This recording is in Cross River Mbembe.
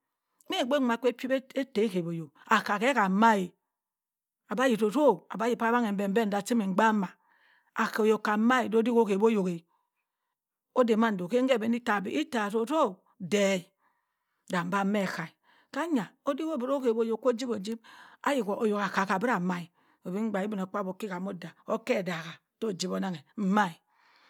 Ma obgh nwa ta ohawa oyok ka kẹ kama abi ayi ozuzu abi ayi da awng emben bẹ chim mbaak ma akka oyok ka ma no odik ọyawa ọyọk, odamando nam ke abani itta bi, itta ozuzu bhe-a bẹ bi a makẹ akkop manya odik obiro ohawa oyok ko ojiwa ojip ayi ko akka kabira amma obi mbaa kam ibinokpaabyi okamo obu okke odaake to ojiwa onnon kẹ,